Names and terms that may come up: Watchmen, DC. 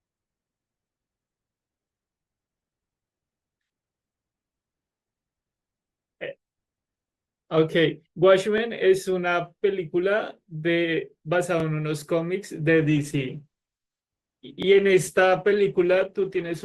Eh, Ok, Watchmen es una película de, basada en unos cómics de DC. Y en esta película tú tienes